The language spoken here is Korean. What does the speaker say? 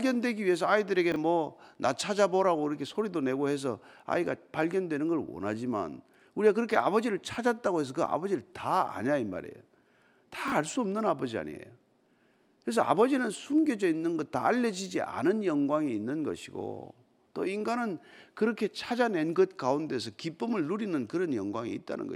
발견되기 위해서 아이들에게 뭐 나 찾아보라고 이렇게 소리도 내고 해서 아이가 발견되는 걸 원하지만 우리가 그렇게 아버지를 찾았다고 해서 그 아버지를 다 아냐 이 말이에요. 다 알 수 없는 아버지 아니에요. 그래서 아버지는 숨겨져 있는 것 다 알려지지 않은 영광이 있는 것이고 또 인간은 그렇게 찾아낸 것 가운데서 기쁨을 누리는 그런 영광이 있다는